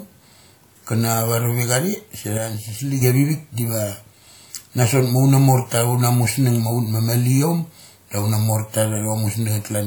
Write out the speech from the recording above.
kana varovek athe sethun sa slik anivik deva na sot maunamorta aunna musmung ma ut ma maliom da auna morta atha vama musnung klan